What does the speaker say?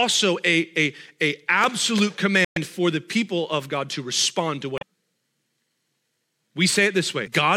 also a, a, a absolute command for the people of God to respond to what We say it this way God